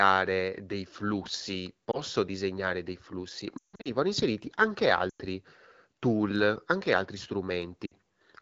creare dei flussi, posso disegnare dei flussi, ma venivano inseriti anche altri tool, anche altri strumenti